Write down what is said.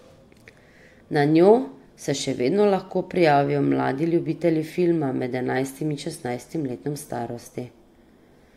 Na njo se še vedno lahko prijavijo mladi ljubitelji filma med enajstim in šestnajstim letom starosti.